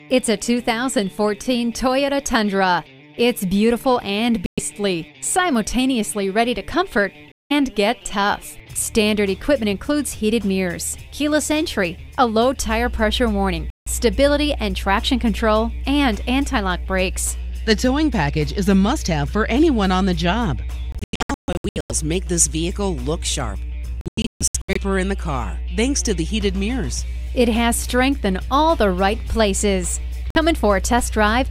It's a 2014 Toyota Tundra. It's beautiful and beastly, simultaneously ready to comfort and get tough. Standard equipment includes heated mirrors, keyless entry, a low tire pressure warning, stability and traction control, and anti-lock brakes. The towing package is a must-have for anyone on the job. The alloy wheels make this vehicle look sharp Leave the scraper in the car, thanks to the heated mirrors. It has strength in all the right places. Coming for a test drive